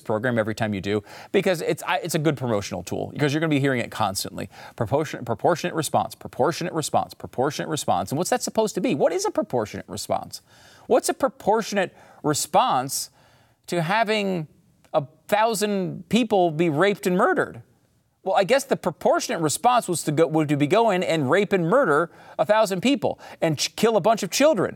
program every time you do, because it's it's a good promotional tool because you're going to be hearing it constantly. Proportionate proportionate response, proportionate response, proportionate response. And what's that supposed to be? What is a proportionate response? What's a proportionate response to having a thousand people be raped and murdered? Well, I guess the proportionate response was to go, would to be go in and rape and murder a thousand people and ch- kill a bunch of children.